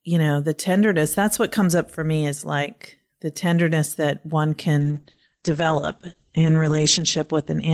you know the tenderness that's what comes up for me is like the tenderness that one can develop in relationship with an